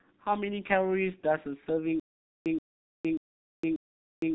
how many calories does a serving